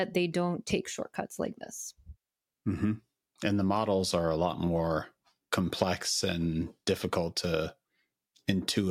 that they don't take shortcuts like this mm-hmm. and the models are a lot more complex and difficult to intuit